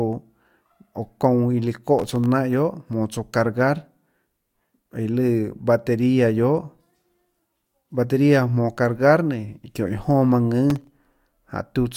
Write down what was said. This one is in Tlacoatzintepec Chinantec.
oå çounã iã lùã çóhå tsouã naínhã guiohà jmonå tsouã cargar iã lùã batería guiohà batería jmonå cargar nénå çiónhå iã jonã manã ðùnâ jánhå tiuã